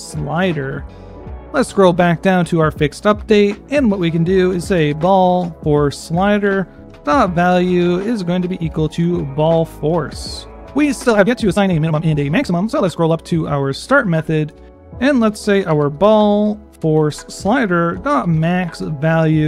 slider. Let's scroll back down to our fixed update, and what we can do is say ball force slider, the value is going to be equal to ball force. We still have yet to assign a minimum and a maximum, so let's scroll up to our start method, and let's say our ball force slider dot max value